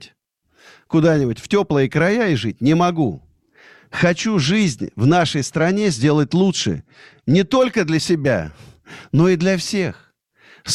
куда-нибудь в теплые края и жить не могу. Хочу жизнь в нашей стране сделать лучше. Не только для себя, но и для всех.